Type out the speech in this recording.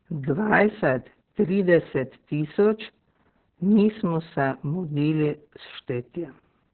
Dvajset, trideset tisoč, nismo se mudili s štetjem.